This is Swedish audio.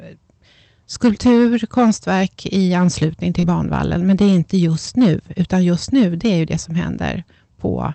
skulptur, konstverk i anslutning till banvallen, men det är inte just nu, utan just nu det är ju det som händer på